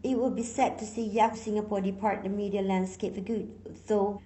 it will be sad to see Yahoo Singapore depart the media landscape for good though